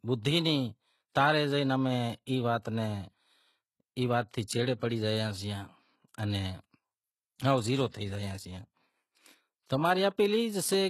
بدہی نیں تا رے ای وات چھیڑے پرہی زائے سیئاں پنڑ او زیرو تھئی گیاسیں، اماری اپیل ای سے